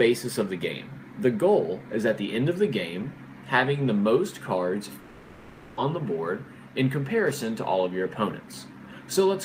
basis of the game. The goal is at the end of the game, having the most cards face on the board in comparison to all of your opponents. So let's